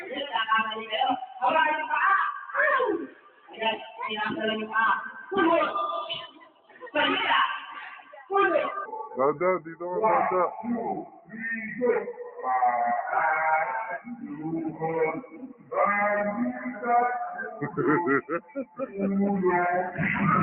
Nagkakamali kayo. Hawak yung paa! Ayan, sinasala yung paa. Pulo! Balita! Pulo! Dada, dito ka, dada. One, two, three, go! Paa, luhol, balita, pulo.